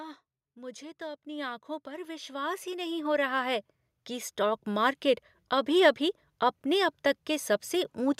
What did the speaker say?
मुझे तो अपनी आँखों पर विश्वास ही नहीं हो रहा है कि स्टॉक मार्केट अभी अभी अपने अब तक के सबसे ऊँचे